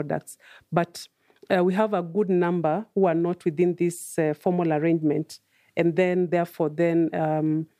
products. But we have a good number who are not within this formal arrangement, and then therefore then. Um,